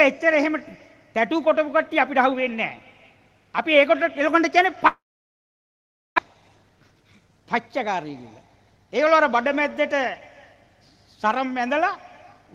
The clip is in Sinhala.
එච්චර එහෙම තැටු කොටපු කට්ටිය අපිට හවු වෙන්නේ නැහැ. අපි ඒකට ඒගොල්ලන්ට කියන්නේ පච්චකාරයෝ කියලා. ඒගොල්ලෝ අර බඩ මැද්දට සරම් ඇඳලා